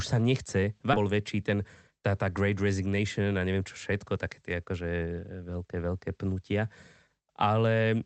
sa nechce. V bol väčší ten, tá, tá great resignation a neviem čo všetko, také tie akože veľké, veľké pnutia. Ale